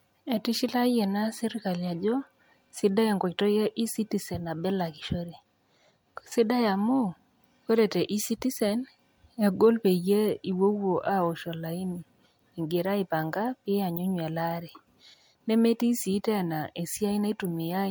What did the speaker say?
Etishilaayie naa serkali ajo sidai enkoitoi e eCitizen nabo elakishore. Sidai amuu ore te eCitizen egol pee iwuowuo aosh olaini ingira aipanga pee iyanyu elaare, nemetii sii teena esiai naitumia